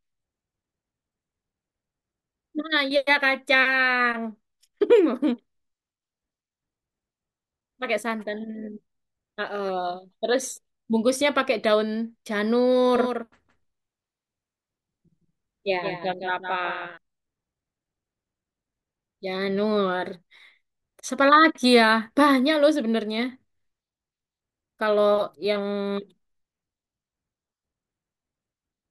Nah, iya kacang. Pakai santan. Heeh. Terus bungkusnya pakai daun janur. Ya, daun kelapa. Janur. Terus apa lagi ya? Banyak loh sebenarnya. Kalau yang...